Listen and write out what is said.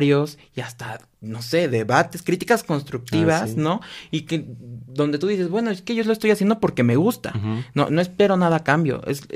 y hasta, no sé, debates, críticas constructivas, ¿no? Y que donde tú dices, bueno, es que yo lo estoy haciendo porque me gusta, no, no espero nada a cambio, es,